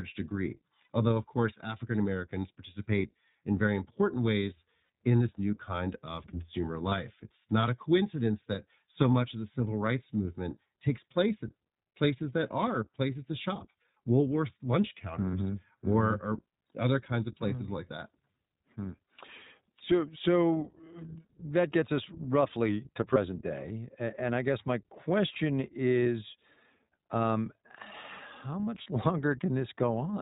degree. Although, of course, African Americans participate in very important ways in this new kind of consumer life. It's not a coincidence that so much of the civil rights movement takes place at places that are places to shop, Woolworth lunch counters, mm-hmm, or, mm-hmm. or, other kinds of places mm-hmm. like that. Hmm. So, so that gets us roughly to present day. And I guess my question is um, how much longer can this go on